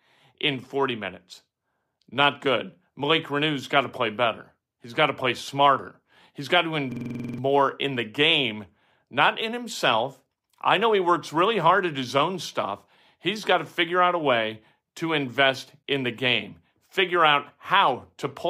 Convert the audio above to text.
in 40 minutes. Not good. Malik Reneau's got to play better. He's got to play smarter. He's got to invest more in the game, not in himself, I know he works really hard at his own stuff. He's got to figure out a way to invest in the game, figure out how to